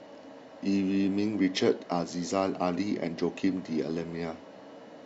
Yee Eu Ming Richard Aziza Ali and Joaquim D'Almeida